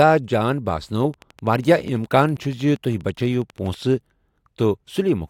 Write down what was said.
جان باسنو٘ ، وارِیاہ امكان چُھ زِ تُہۍ بچٲوِو پونٛسہٕ تہٕ سُلی